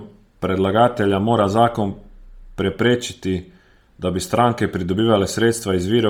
predlagatelja mora zakon preprečiti, da bi stranke pridobivale sredstva iz virov,